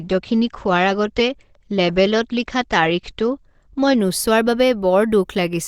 খাদ্যখিনি খোৱাৰ আগতে লেবেলত লিখা তাৰিখটো মই নোচোৱাৰ বাবে বৰ দুখ লাগিছে।